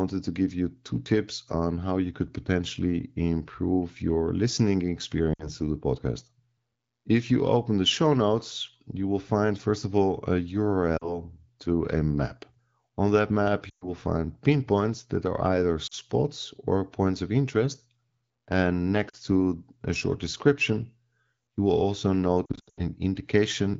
wanted to give you two tips on how you could potentially improve your listening experience to the podcast. If you open the show notes, you will find, first of all, a URL to a map. On that map, will find pinpoints that are either spots or points of interest, and next to a short description, you will also notice an indication